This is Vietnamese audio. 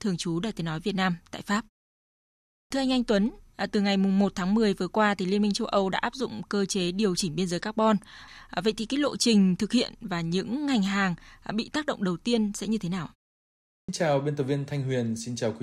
thường trú Đài Tiếng nói Việt Nam tại Pháp. thưa anh Anh Tuấn, à, từ ngày mùng 1 tháng 10 vừa qua thì Liên minh châu Âu đã áp dụng cơ chế điều chỉnh biên giới carbon. À, vậy thì cái lộ trình thực hiện và những ngành hàng à, bị tác động đầu tiên sẽ như thế nào? chào biên tập viên Thanh Huyền, xin chào quý